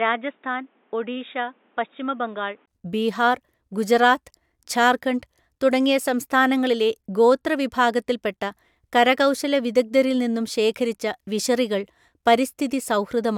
രാജസ്ഥാൻ, ഒഡീഷ, പശ്ചിമബംഗാൾ, ബീഹാർ, ഗുജറാത്ത്, ജാര്ഖണ്ഡ് തുടങ്ങിയ സംസ്ഥാനങ്ങളിലെ ഗോത്ര വിഭാഗത്തിൽപ്പെട്ട കരകൗശല വിദഗ്ധരിൽ നിന്നും ശേഖരിച്ച വിശറികൾ പരിസ്ഥിതി സൗഹൃദമാണ്.